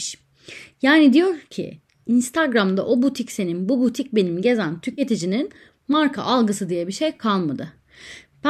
Yani diyor ki Instagram'da o butik senin, bu butik benim gezen tüketicinin marka algısı diye bir şey kalmadı.